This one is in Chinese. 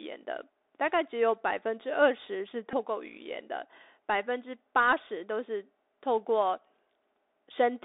言的，大概只有百分之二十是透过语言的，百分之八十都是透过身